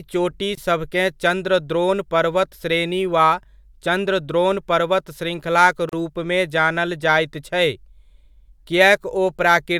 चोटी सभकेँ चंद्रद्रोण पर्वत श्रेणी वा चंद्रद्रोण पर्वत श्रृङ्खलाक रूपमे जानल जाइत छै किएक ओ प्राकृतिक